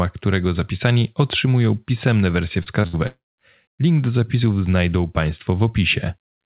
którego zapisani otrzymują pisemne wersje wskazówek. Link do zapisów znajdą Państwo w opisie.